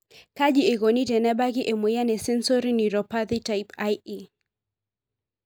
kaji ekoni tenebaki emoyian e sensory neuropathy type IE?